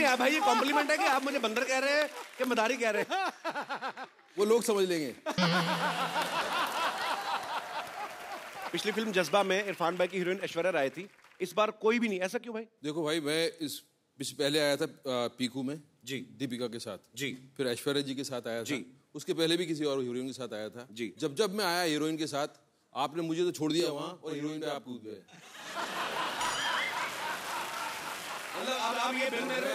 आया भाई ये कॉम्प्लीमेंट है कि आप मुझे बंदर कह रहे हैं कि मदारी कह रहे हैं वो लोग समझ लेंगे पिछली फिल्म जज्बा में इरफान भाई की हीरोइन ऐश्वर्या राय थी इस बार कोई भी नहीं ऐसा क्यों भाई देखो भाई मैं इस पहले आया था पीकू में जी दीपिका के साथ जी फिर ऐश्वर्या जी के साथ आया जी था। उसके पहले भी किसी और हीरोइन के साथ आया था जी जब जब मैं आया हीरोइन के साथ आपने मुझे तो छोड़ दिया वहाँ और हीरोइन पे आप कूद गए मतलब अब अब ये बिल मेरे पे